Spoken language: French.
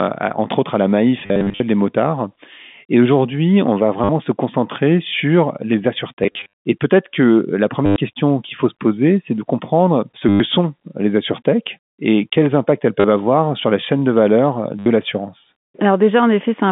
euh, entre autres à la Maïf et à la Mutuelle des Motards. Et aujourd'hui, on va vraiment se concentrer sur les AssurTech. tech. Et peut-être que la première question qu'il faut se poser, c'est de comprendre ce sont les AssurTech tech et quels impacts elles peuvent avoir sur la chaîne de valeur de l'assurance. Alors déjà, en effet, c'est